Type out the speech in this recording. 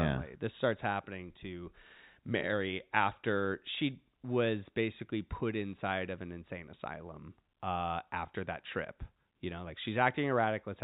yeah. way. This starts happening to Mary after she was basically put inside of an insane asylum uh, after that trip. You know, like she's acting erratic. Let's